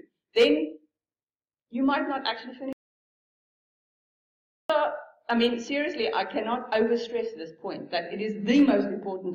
then you might not actually finish are, I mean, seriously, I cannot overstress this point that it is the most important